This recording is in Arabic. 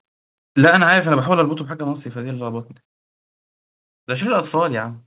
لا أنا عارف أنا بحاول أربطه بحاجة مصري فدي اللي لخبطتني ده شر الاطفال يا عم